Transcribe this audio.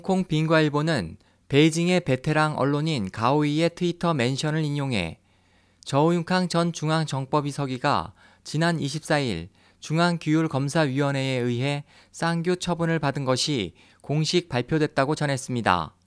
홍콩 빈과일보는 베이징의 베테랑 언론인 가오이의 트위터 멘션을 인용해 저우융캉 전중앙정법위서기가 지난 24일 중앙규율검사위원회에 의해 쌍교 처분을 받은 것이 공식 발표됐다고 전했습니다.